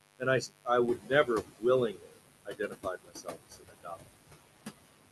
and I I would never have willingly identified myself as an adoptee.